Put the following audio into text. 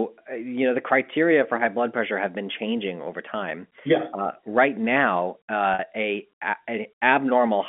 uh, you know, the criteria for high blood pressure have been changing over time. Yeah. Uh, right now, uh, a, a, abnormal